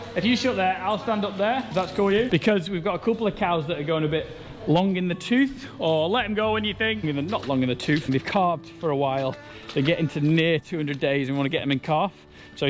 If you shut there, I'll stand up there. That's cool you? Because we've got a couple of cows that are going a bit long in the tooth or let them go when you think they're not long in the tooth and they've calved for a while they're getting to near 200 days and we want to get them in calf so it's